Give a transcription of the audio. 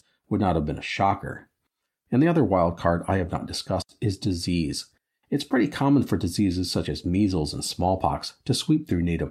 would not have been a shocker. And the other wild card I have not discussed is disease. It's pretty common for diseases such as measles and smallpox to sweep through native